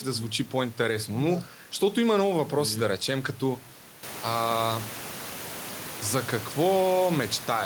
да звучи по-интересно. Но, да. защото има много въпроси, да речем, като а, за какво мечтаеш